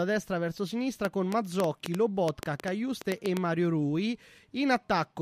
destra verso sinistra con Mazzocchi, Lobotka, Caiuste e Mario Rui, in attacco